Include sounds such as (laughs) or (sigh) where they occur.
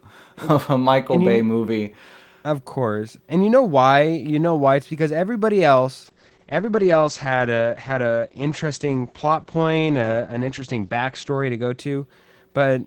(laughs) of a Michael Bay movie of course. And you know why? You know why? It's because everybody else everybody else had a had a interesting plot point, a, an interesting backstory to go to, but